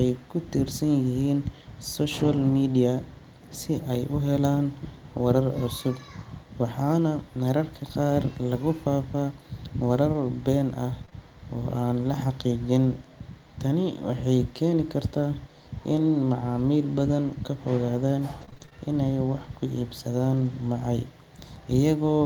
ku tiirsan yihiin social media si ay u helaan warar cusub, waxaana mararka qaar lagu faafaa warar been ah oo aan la xaqiijin. Tani waxay keeni kartaa in macaamiil badan ka fogaadaan inay wax ka iibsadaan Macy, iyagoo